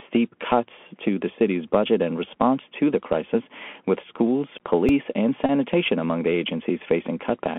steep cuts to the city's budget in response to the crisis, with schools, police, and sanitation among the agencies facing cutbacks.